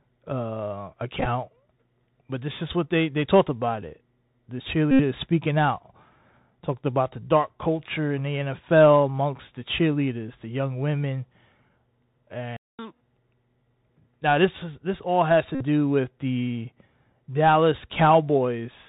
uh, account, but this is what they, they talked about it. The cheerleaders speaking out talked about the dark culture in the NFL amongst the cheerleaders, the young women, and now this is, this all has to do with the Dallas Cowboys